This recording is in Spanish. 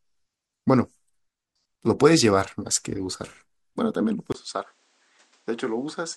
Bueno, lo puedes llevar más que usar. Bueno, también lo puedes usar. De hecho, lo usas